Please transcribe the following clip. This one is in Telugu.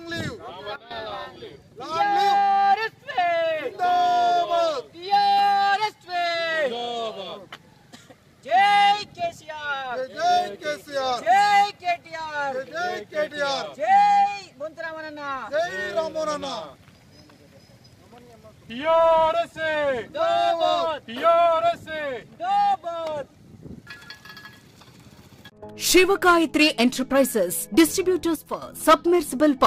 జై జై జై TRS Shivagayatri enterprises distributors for submersible